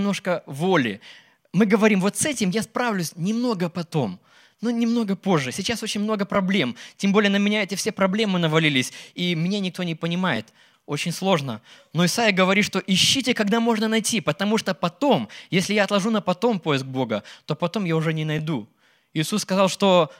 немножко воли. Мы говорим, вот с этим я справлюсь немного потом, но немного позже. Сейчас очень много проблем, тем более на меня эти все проблемы навалились, и меня никто не понимает – очень сложно. Но Исаия говорит, что ищите, когда можно найти, потому что потом, если я отложу на потом поиск Бога, то потом я уже не найду. Иисус сказал, что